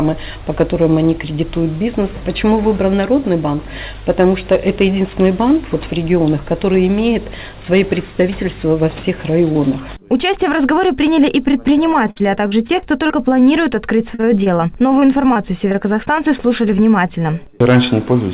по которым они кредитуют бизнес. Почему выбран Народный банк? Потому что это единственный банк вот в регионах, который имеет свои представительства во всех районах. Участие в разговоре приняли и предприниматели, а также те, кто только планирует открыть свое дело. Новую информацию североказахстанцы слушали внимательно. Раньше не пользовались